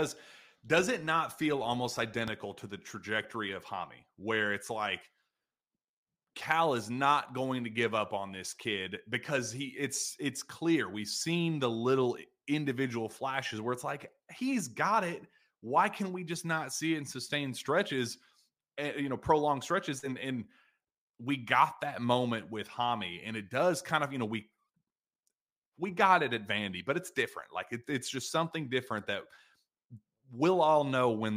does does it not feel almost identical to the trajectory of Hami, where it's like Cal is not going to give up on this kid because he it's it's clear we've seen the little individual flashes where it's like he's got it. Why can we just not see it in sustained stretches, eh, you know, prolonged stretches and and we got that moment with Hami, and it does kind of, you know, we we got it at Vandy, but it's different. Like it, it's just something different that we'll all know when